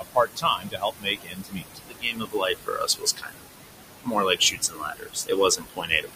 part time to help make ends meet. The game of life for us was kind of more like Chutes and Ladders. It wasn't point A to